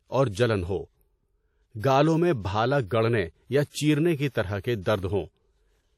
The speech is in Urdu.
اور جلن ہو، گالوں میں بھالا گڑنے یا چیرنے کی طرح کے درد ہوں،